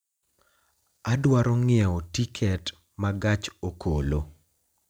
Adwaro ng'iewo tiket ma gach okolo